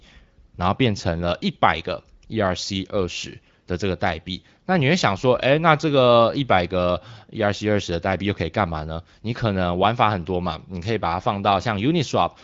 然后变成了一百个 ERC 二十的这个代币。那你会想说，哎，那这个一百个 ERC 二十的代币又可以干嘛呢？你可能玩法很多嘛，你可以把它放到像 Uniswap，